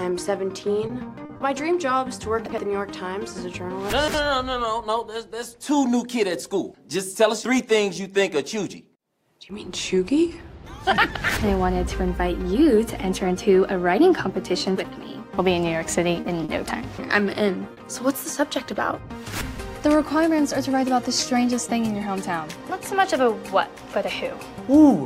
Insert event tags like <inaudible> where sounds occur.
I'm 17. My dream job is to work at the New York Times as a journalist. No, no, no, no, no. There's, there's two new kid at school. Just tell us three things you think of Chugi. Do you mean Chugi? I <laughs> wanted to invite you to enter into a writing competition with me. We'll be in New York City in no time. I'm in. So what's the subject about? The requirements are to write about the strangest thing in your hometown. Not so much of a what, but a who. Ooh,